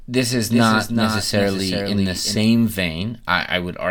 This is not necessarily in the same vein. I, I would